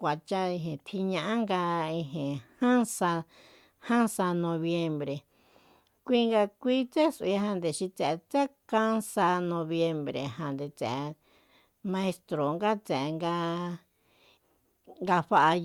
kuachá ijin tjiña'a nga ijin ján sa- jan sa nobiembre kui nga kuitsé s'uijande xi tse'etsé kan sa nobiembrejande tse'e maistro nga tse'e nga- nga fa'aya